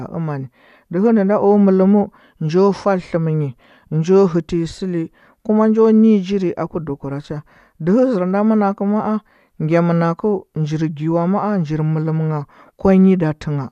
amani dɚhɚ nde na o mallua njo fal tlem nyi njo hɚtɚ mi sɚli kuma njo ne nyi nwi an ndu kura cha dele zar na menakɚu ma. a njir gyawa ma njir mullar ngha kwa nyidaɚtɚ